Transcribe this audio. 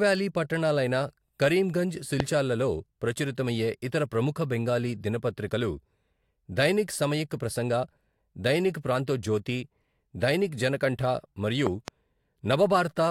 valley పట్టణాలైన కరీంగంజ్, సిల్చార్లలో ప్రచురితమయ్యే ఇతర ప్రముఖ బెంగాలీ దినపత్రికలు దైనిక్ సమయిక్ ప్రసంగ, దైనిక్ ప్రాంతోజ్యోతి, దైనిక్ జనకంఠ, మరియు నబబార్త